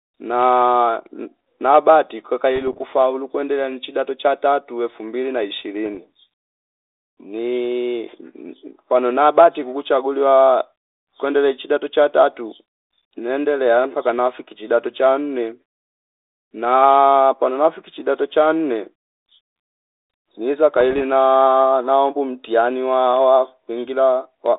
Na nabati kakailu kufaulu kwendelea nchidato cha tatu elfu na ishirini ni pano na bati kukuchaguliwa kwendele chidato cha tatu nendelea paka nafiki chidato cha nne na panonafiki chidato cha nne niza kaili naa- naumbu mtihani wa- wa- wakuingilia wa-